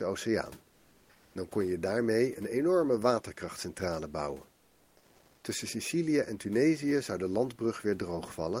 Oceaan. Dan kon je daarmee een enorme waterkrachtcentrale bouwen. Tussen Sicilië en Tunesië zou de landbrug weer droogvallen